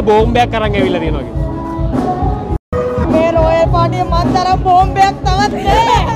බෝම්බයක් අරන් ඇවිල්ලා තියෙනවා කියලා මේ රොයල් පාටිය මන් තරම් බෝම්බයක් තවත් නෑ